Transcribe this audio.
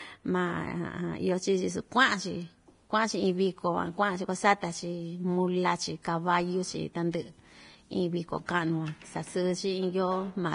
maa iyo maa chi‑chi su kua'an‑chi kua'an‑chi iin viko van kua'an‑chi kuasata‑chi mula‑chi caballu‑chi tandɨ'ɨ iin viko ka'nu van sa'a sɨɨ‑chi iin yoo